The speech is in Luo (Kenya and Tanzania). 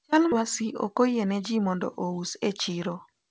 chal lwasi ok oyie ne ji mondo ous e chiro